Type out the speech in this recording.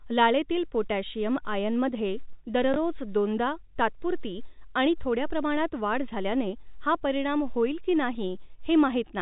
लाळेतील potassium आयनमध्ये दररोज दोनदा, तात्पुरती आणि थोड्या प्रमाणात वाढ झाल्याने हा परिणाम होईल की नाही हे माहित